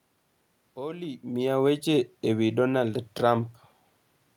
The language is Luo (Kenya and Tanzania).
Olly miya weche ewi donald trump